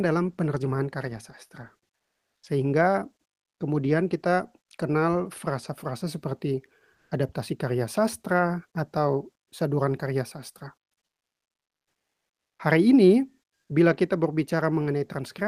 dalam penerjemahan karya sastra. Sehingga kemudian kita kenal frasa-frasa seperti adaptasi karya sastra atau saduran karya sastra. Hari ini, bila kita berbicara mengenai transkripsi,